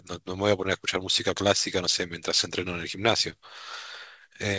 no- no me voy a poner a escuchar música clásica, no sé, mientras entreno en el gimnasio. Eh,